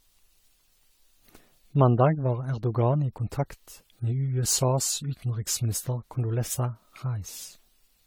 Mandag var Erdogan i kontakt med USAs utenriksminister Condoleezza Rice.